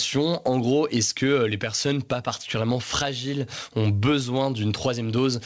population, en gros, est-ce que euh, les personnes pas particulièrement fragiles ont besoin d'une troisième dose